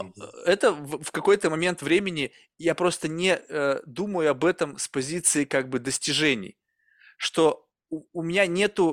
э, это в какой-то момент времени я просто не э, думаю об этом с позиции как бы достижений, что у, у меня нету